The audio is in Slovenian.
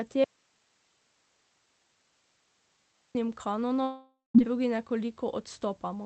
Nekateri antičnim kanonom, drugi nekoliko odstopamo.